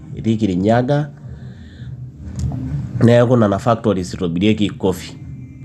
etii Kirinyaga neaku nena factories eitobirieki coffee.